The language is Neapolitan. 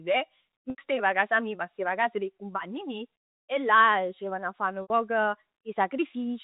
nun stev a casa mij, ma stev a cas d'è cumpagne meje. E là dicevan 'e fa nu poc 'e sacrific,